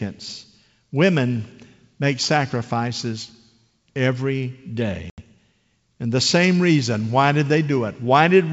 Women make sacrifices every day. And the same reason why did they do it? Why did